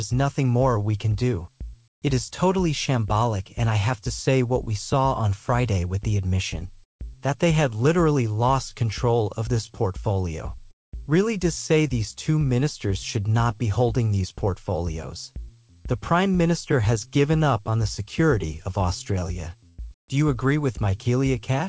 is nothing more we can do. It is totally shambolic, and I have to say what we saw on Friday with the admission that they had literally lost control of this portfolio. Really just say these two ministers should not be holding these portfolios. The Prime Minister has given up on the security of Australia. Do you agree with Michaelia Cash?